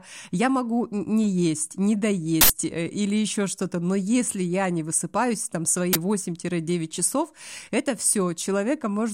я могу не есть, не доесть э, или еще что-то, но если я не высыпаюсь там свои 8-9 часов, это все, человека можно